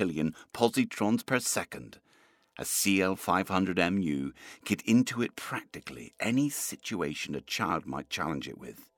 positrons per second, a CL500MU could intuit practically any situation a child might challenge it with,